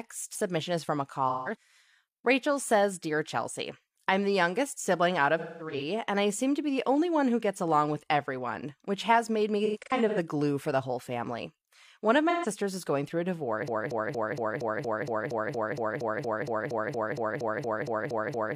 next submission is from a caller. Rachel says, Dear Chelsea, I'm the youngest sibling out of three, and I seem to be the only one who gets along with everyone, which has made me kind of the glue for the whole family. One of my sisters is going through a divorce,